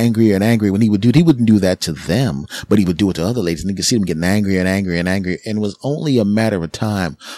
angrier and angrier when he would do it. He wouldn't do that to them, but he would do it to other ladies, and you could see them getting angrier and angrier and angrier. And it was only a matter of time